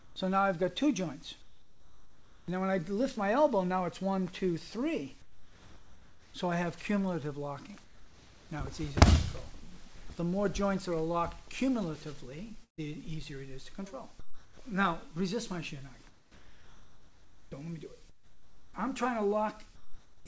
So now I've got two joints. Now when I lift my elbow, now it's one, two, three. So I have cumulative locking. Now it's easy to control the more joints are locked cumulatively, the easier it is to control. Now, resist my shinag. Don't let me do it. I'm trying to lock